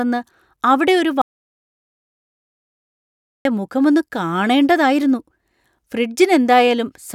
തുറന്ന് അവിടെ ഒരു മുഖം ഒന്ന് കാണേണ്ടതായിരുന്നു. ഫ്രിഡ്ജിന് എന്തായാലും